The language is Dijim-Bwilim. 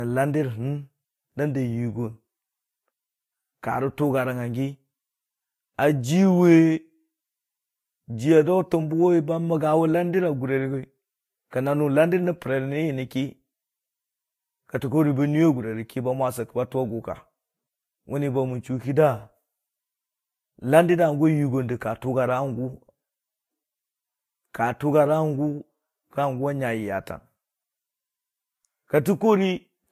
Dandə yʊgong ka rə tʊga rang hangi a juwe, jiiya daʊtən bə wʊ ba məga wʊ landər agʊ rerii, kən na nu lander, nən pərere nən nyəngki, kattəkori ba nʊiye a gʊrere ki ba mwa sək ki ba tʊwe a gʊ ka, mən bo mən chuu ki da lander də hangʊwa yugong də ka tʊgarə hangʊ kə hangʊ a nya jiiyatang kattəkori